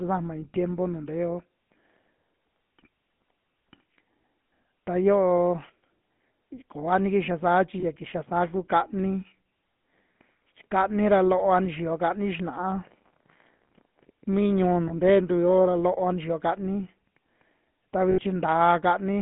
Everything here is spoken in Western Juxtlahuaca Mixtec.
tasama iin tiempo nu nteeo, ta yo'o koa ni kixa saa chi ya kixa saa ku kaani chi kani ra loova nixiyo kaani xinaa mi ñu'un nuu ntentu yoo ra loo nixiyo kaani, ta vichi ntaa kaani